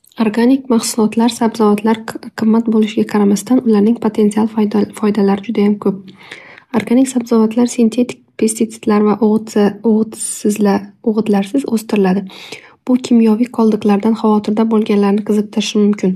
Organik mahsulotlar, sabsovotlar qimmat bo'lishiga qaramasdan ularning potensial foydalari juda ham ko'p. Organik mahsulotlar sintetik pistetsidlar va o'g'it va o'g'itsizlarsiz o'stiriladi. Bu kimyoviy qoldiqlardan havotirda bo'lganlarni qiziqtirishi mumkin.